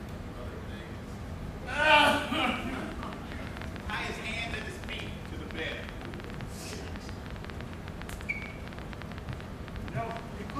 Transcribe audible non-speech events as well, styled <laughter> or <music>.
other things. <laughs> Tie his hands and his feet to the bed. You know, he